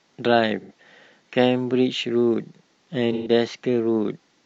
Drive Cambridge Road and Desker Road